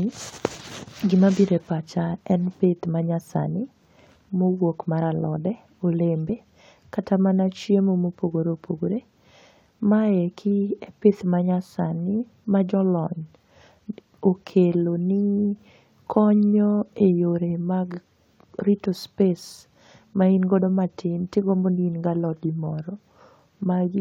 gimabiro e pacha en pith manyasani mowuok mar alode, olembe kata mana chiemo mopogore opogore. Maeki e pith manyasani majolony okelo ni konyo e yore mag rito space maingodo matin tigombo ni in galodi moro.